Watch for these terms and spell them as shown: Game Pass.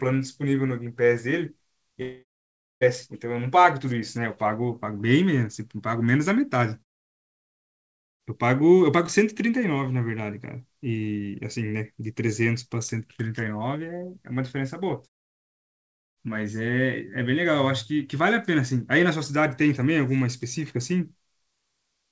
plano disponível no Game Pass dele. E Pass. Então, eu não pago tudo isso, né? Eu pago, pago bem menos. Tipo, eu pago menos da metade. Eu pago, eu pago cento e e trinta e nove na verdade, cara. E assim, né, de 300 para 139 é, é uma diferença boa, mas é, é bem legal, eu acho que, que vale a pena assim. Aí na sua cidade tem também alguma específica assim?